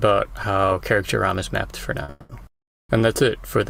about how character ROM is mapped for now. And that's it for